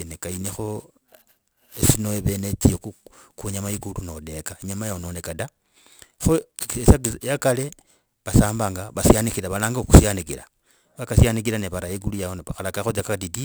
ne kayiniako snow yive kuinyama kulu nodeka enyama yayenonoka da kho ya kale vasambanga vasinikiria valanganga kusanigiria, nivakasaganigiria ni vata ekulu yahoo ni vakalakakho kadididi